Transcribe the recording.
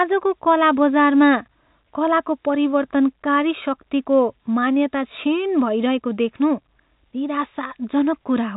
आजको कला बजारमा कलाको परिवर्तनकारी शक्तिको मान्यता क्षीण भइरहेको देख्नु निराशाजनक कुरा